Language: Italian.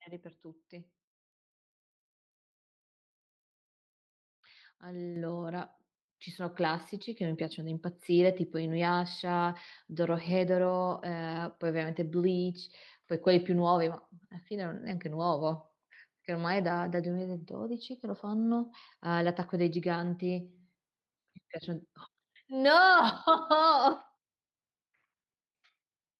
per tutti. Allora, ci sono classici che mi piacciono da impazzire, tipo Inuyasha, Dorohedoro, eh, poi ovviamente Bleach, poi quelli più nuovi, ma alla fine non è neanche nuovo, perché ormai è da, dal 2012 che lo fanno, eh, L'attacco dei giganti. Mi piacciono... No!